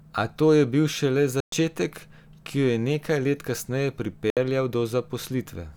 A to je bil šele začetek, ki jo je nekaj let kasneje pripeljal do zaposlitve.